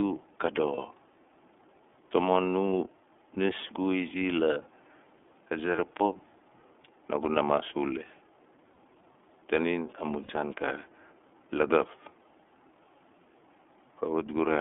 du ka doxo. Tamon nu nis gu izi la, aze ra pop naaguna maas uli, tanim amun saan ka lagaf. kawat gu